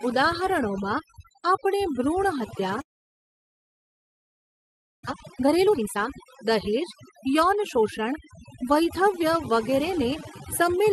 ઉદાહરણોમાં આપણે ભ્રુણહત્યા, ઘરેલુ હિંસા, દહેજ, યૌન શોષણ, વૈધવ્ય વગેરેને સમ્મિલિત